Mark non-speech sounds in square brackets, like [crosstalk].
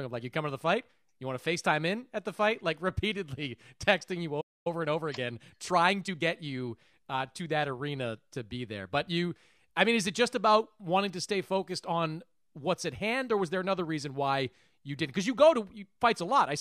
over, like, you coming to the fight? You want to FaceTime in at the fight? Like, [laughs] repeatedly texting you over and over again, trying to get you uh, to that arena to be there. But you, I mean, is it just about wanting to stay focused on what's at hand, or was there another reason why you didn't? Because you go to you, fights a lot. I